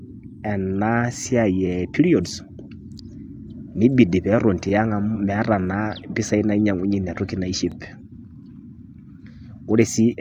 ena siai e periods neibidi naa peeton tiang' amu meata naa isentei nainyang'unye nena tokitin. Ore sii